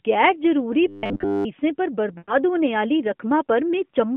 गैर जरूरी बैंक फीसें पर बर्बाद होने आह्‌ली रकमा पर में